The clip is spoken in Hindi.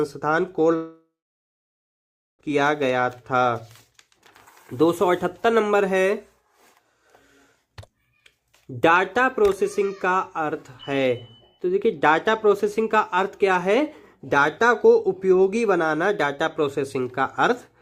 संस्थान कोलकाता किया गया था दो नंबर है डाटा प्रोसेसिंग का अर्थ है तो देखिए डाटा प्रोसेसिंग का अर्थ क्या है डाटा को उपयोगी बनाना डाटा प्रोसेसिंग का अर्थ